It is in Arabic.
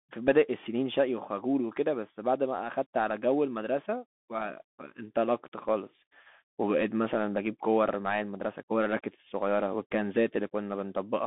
في بدء السنين شقي وخجول وكده بس بعد ما اخدت على جو المدرسه وانطلقت خالص وبقيت مثلا بجيب كور معايا المدرسه كور الراكت الصغيره والكنزات اللي كنا بنطبقها